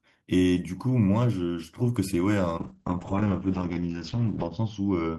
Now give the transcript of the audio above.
Et du coup, moi, je, je trouve que c'est, ouais, un, un problème un peu d'organisation, dans le sens où, euh,